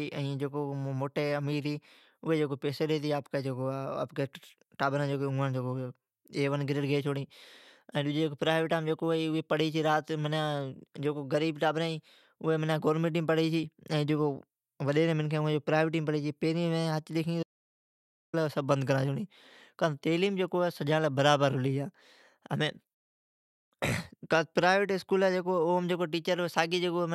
ھی جکو موٹی امیر ھی اوی جکو ھی آپکی اوی جکو ھی آپکی ٹابران لی ای ون گریڈ گینی چھوڑی۔ ائین جکو پرائوٹئیم پڑھی چھی، ائین جکو غریب ٹابرین گورمئینٹم پڑھی چھی۔ ائین جکو وڈیران جین ٹابرین ھی اوین پرائیوٹام پڑھی چھی۔ ائین مین جکو ہے، اسکولا بند کرین چھونڑی ۔کان تو تعلیم سجان لی برابر ھلی جا۔ ھمین جکو ہے پرائیٹ اسکولام اوی ساگی